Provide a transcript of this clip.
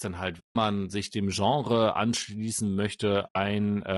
dann halt, man sich dem Genre anschließen möchte, ein